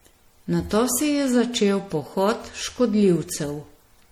Nato se je začel pohod škodljivcev.